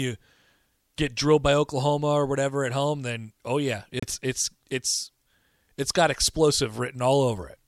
you get drilled by Oklahoma or whatever at home, then oh yeah, it's it's it's it's got explosive written all over it